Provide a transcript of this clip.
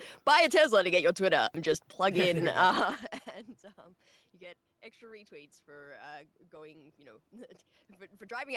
buy a Tesla to get your Twitter and just plug in, uh, and um, you get extra retweets for uh, going, you know, for, for driving